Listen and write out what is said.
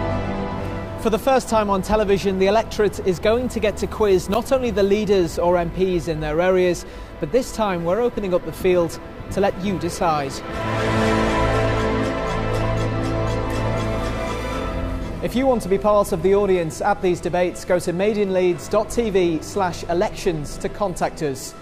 For the first time on television, the electorate is going to get to quiz not only the leaders or MPs in their areas, but this time we're opening up the field to let you decide. If you want to be part of the audience at these debates, go to madeinleeds.tv slash elections to contact us.